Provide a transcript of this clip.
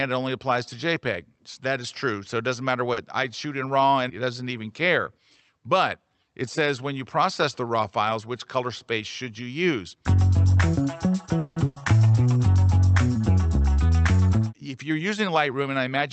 it only applies to JPEG. That is true. So it doesn't matter what I shoot in RAW, and it doesn't even care. But it says when you process the RAW files, which color space should you use? If you're using Lightroom, and I imagine